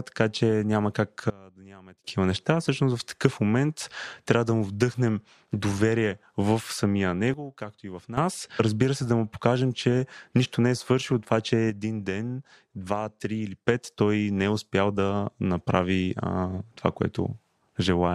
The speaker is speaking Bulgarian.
така че няма как да нямаме такива неща. Всъщност в такъв момент трябва да му вдъхнем доверие в самия него, както и в нас. Разбира се, да му покажем, че нищо не е свършило това, че един ден, два, три или пет той не е успял да направи а, това, което желая